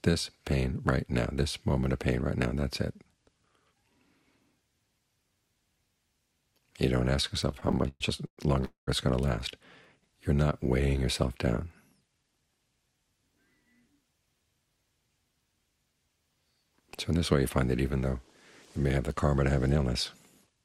this pain right now, this moment of pain right now, that's it. You don't ask yourself how much longer it's going to last. You're not weighing yourself down. So in this way you find that even though you may have the karma to have an illness,